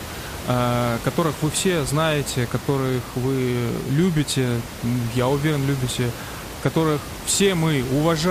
э, которых вы все знаете, которых вы любите, я уверен, любите, которых все мы уважаем.